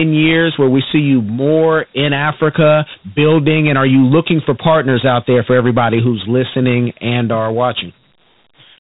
years where we see you more in Africa building? And are you looking for partners out there for everybody who's listening and are watching?